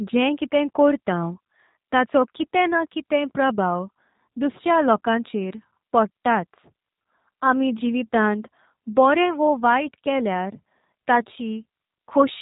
जे म्हटलेलां ते कशाकी न कोण। देवर परभाव दुसऱ्या लोकांचर पडताच आमी जीवितांत। भोरें वयत केल्यार ताची खुशी